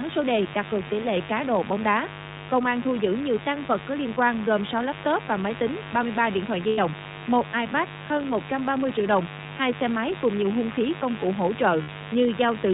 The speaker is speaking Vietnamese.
số đề đặt cược tỷ lệ cá độ bóng đá. Công an thu giữ nhiều tăng vật có liên quan gồm 6 laptop và máy tính, 33 điện thoại di động, một iPad, hơn 130 triệu đồng, hai xe máy cùng nhiều hung khí công cụ hỗ trợ như dao tự